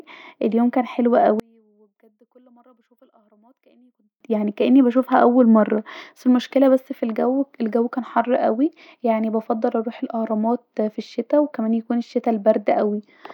اليوم كان حلو اوي وبجد كل مره بشوف الاهرامات كأن يعني كأن بشوفها اول مره المشكله بس في الجو أنه كان حر اوي وبفضل اروح الاهرامات في الشتا وكمان يكون شتا البرد اوي